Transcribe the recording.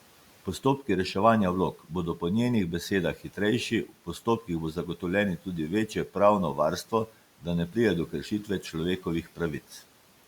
Postopki reševanja vlog bodo po njenih besedah hitrejši, v postopkih bo zagotovljeno tudi večje pravno varstvo, da ne pride do kršitve človekovih pravic.